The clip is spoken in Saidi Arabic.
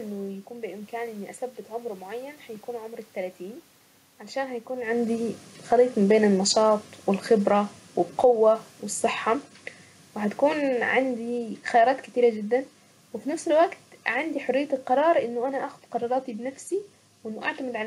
انه يكون بامكاني اني اثبت عمر معين هيكون عمر التلاتين. عشان هيكون عندي خليط ما بين النشاط والخبرة والقوة والصحة، وهتكون عندي خيارات كتيرة جدا، وفي نفس الوقت عندي حرية القرار انه انا اخد قراراتي بنفسي، وانه اعتمد على